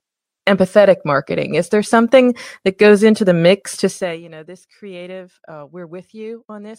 empathetic marketing? Is there something that goes into the mix to say, you know, this creative, uh, we're with you on this,